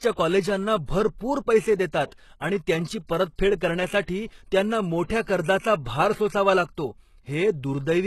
कॉलेजांना भरपूर पैसे देतात आणि त्यांची परतफेड करण्यासाठी त्यांना मोठ्या कर्जाचा भार सोसावा लागतो हे दुर्दैवी